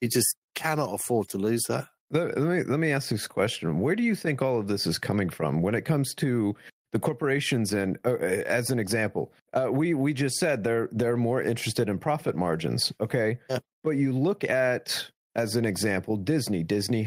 You just cannot afford to lose that. Let, let me let me ask this question: Where do you think all of this is coming from when it comes to the corporations and uh, uh as an example uh, we we just said they're they're more interested in profit margins okay yeah. but you look at as an example disney disney